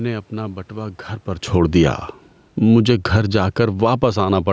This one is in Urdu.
نے اپنا بٹوا گھر پر چھوڑ دیا۔ مجھے گھر جا کر واپس آنا